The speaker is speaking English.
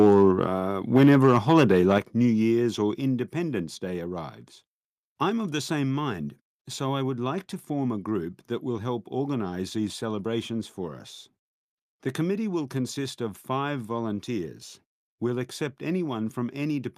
or uh, whenever a holiday like New Year's or Independence Day arrives. I'm of the same mind, so I would like to form a group that will help organize these celebrations for us. The committee will consist of five volunteers We'll accept anyone from any